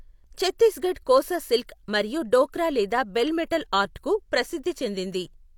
Chhattisgarh Kosa silk మరియు డోక్రా లేదా bell metal ఆర్ట్కు ప్రసిద్ధి చెందింది.